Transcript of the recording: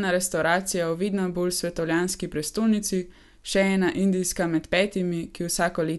restavracija v vedno bolj svetovljanski prestolnici, še ena indijska med petimi, ki vsako